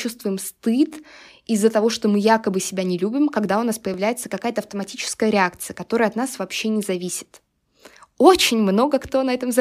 чувствуем стыд из-за того, что мы якобы себя не любим, когда у нас появляется какая-то автоматическая реакция, которая от нас вообще не зависит? Очень много кто на этом